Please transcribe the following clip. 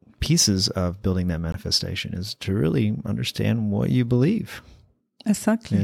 pieces of building that manifestation is to really understand what you believe. Exactly.